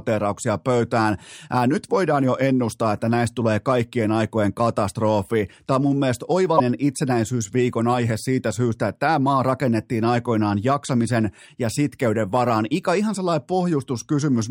pohjanoterauksia pöytään. Nyt voidaan jo ennustaa, että näistä tulee kaikkien aikojen katastrofi. Tämä on mun mielestä oivallinen itsenäisyysviikon aihe siitä syystä, että tämä maa rakennettiin aikoinaan jaksamisen ja sitkeyden varaan. Ika, ihan sellainen pohjustuskysymys,